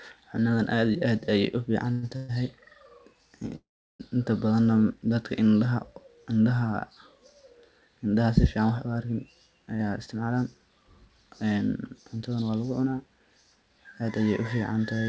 Cunadan ad iyo ad ayay uficantahy inta badhan dadka indaha sifican wax oga arkin aya istacmala, cuntada nah walagu cunah ad ayay uficantahy,